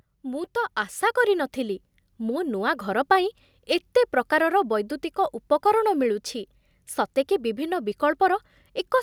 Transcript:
ମୁଁ ତ ଆଶା କରି ନଥିଲି, ମୋ ନୂଆ ଘର ପାଇଁ ଏତେ ପ୍ରକାରର ବୈଦ୍ୟୁତିକ ଉପକରଣ ମିଳୁଛି, ସତେ କି ବିଭିନ୍ନ ବିକଳ୍ପର ଏକ